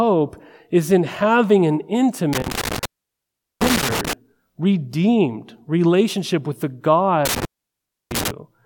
hope is in having an intimate, redeemed relationship with the God you